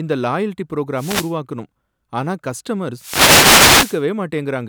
இந்த லாயல்டி புரோகிராம உருவாக்குனோம், ஆனா கஸ்டமர்ஸ் இத கண்டுக்கவே மாட்டேங்குறாங்க